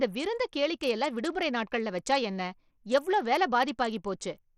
விருந்து, கேளிக்கை எல்லாம் விடுமுறை நாட்கள்ல வச்சா என்ன? எவ்ளோ வேலை பாதிப்பாகி போச்சு.